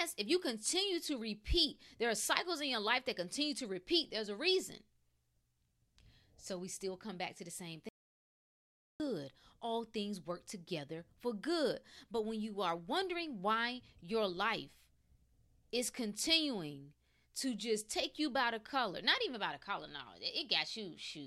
ass, if you continue to repeat, there are cycles in your life that continue to repeat, there's a reason. So we still come back to the same thing. good. All things work together for good. But when you are wondering why your life is continuing to just take you by the collar, not even by the collar, no, it got you, shoot,